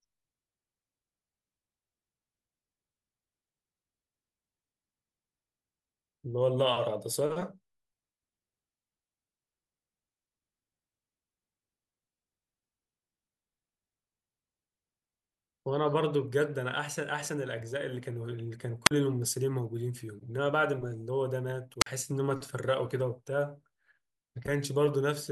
اللي هو الاقرع ده صح؟ وانا برضو بجد انا احسن احسن الاجزاء اللي كانوا اللي كان كل الممثلين موجودين فيهم انما بعد ما اللي هو ده مات واحس ان هم اتفرقوا كده وبتاع ما كانش برضو نفس